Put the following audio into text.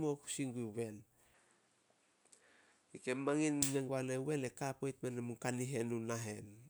hamuo kusi gun wen. Yi ke mangin mengua na in wen, e ka poit kanihen uh nahen.